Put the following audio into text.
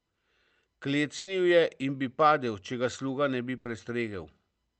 Klecnil je in bi padel, če ga sluga ne bi prestregel.